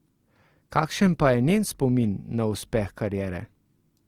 Kakšen pa je njen spomin na uspeh kariere?